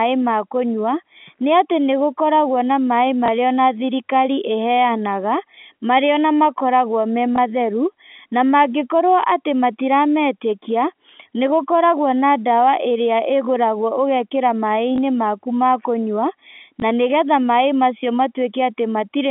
ma kũnywa, nĩatĩ nĩgũkoragwo na maĩ marĩa ona thirikari ĩheanaga, marĩa ona makoragwo me matheru, na mangĩkorwo atĩ matirametĩkia, nĩgũkoragwo na ndawa ĩrĩa ĩgũragwo ũgekĩra mainĩ maku ma kũnyua, na nĩgetha maĩ macio matuĩke atĩ matirĩ